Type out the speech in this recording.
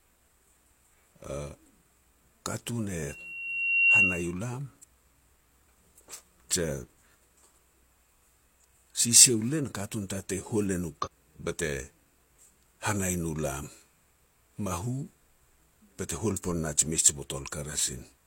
a katun e hanai u lam je sisia u len katun tatei hual no bete hanai nu lam, mahu bete hual pon na ji mes ji botol karasin.